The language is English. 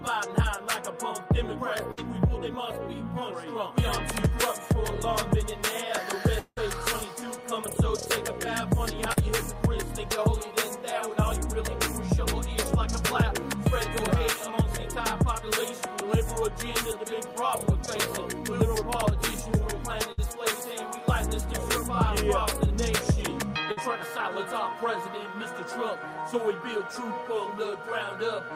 president, Mr. Trump. So we build truth from the ground up.